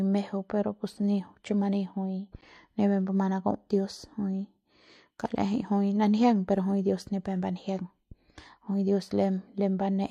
mejeu pero pus ni chumani jui ni pep mbumang naku'uts dios jui kauk la'ejei jui nanjiang pero jui dios ni pep banjiang jui dios lem mane'e